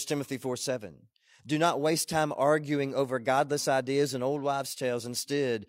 Timothy 4 7. Do not waste time arguing over godless ideas and old wives' tales. Instead,